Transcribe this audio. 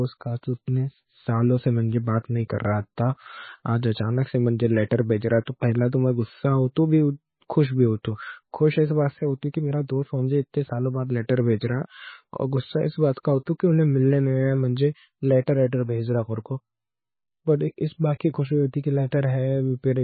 دوست کا ہے، اتنے سالوں سے بات نہیں کر رہا تھا، آج اچانک سے لیٹر بھیج رہا۔ تو پہلے تو میں غصہ ہون، خوش بھی ہون۔ خوش اس بات سے ہون کہ میرا دوست اتنے سالوں بعد لیٹر بھیج رہا، اور غصہ اس بات کا ہون کہ انہیں ملنے، لیٹر لیٹر بھیج رہا۔ اس بات کی خوش ہوئی تھی کہ لیٹر ہے، پھر